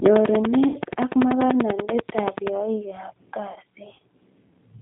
nyorunet ak makarnandit ap yaik ap kasit